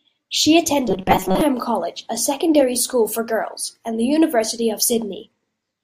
She attended Bethlehem College, a secondary school for girls, and the University of Sydney.